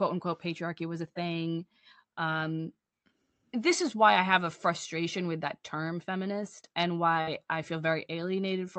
unquote patriarchy was a thing. Um, this is why I have a frustration with that term feminist and why I feel very alienated